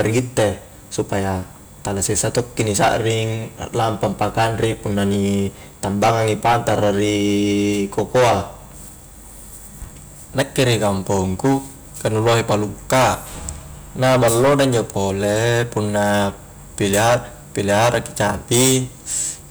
ri gitte supaya tala sessa tokki ni sakring aklampa pakanre i punna ni tambangang i pantara ri kokoa nakke ri kampongku, ka nu lohe palukka na ballo na injo pole punna pilihara ki capi